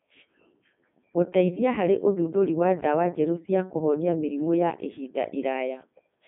Gũteithia harĩ ũthundũri wa ndawa njerũ cia kũhonia mĩrimũ yaa ihinda iraya.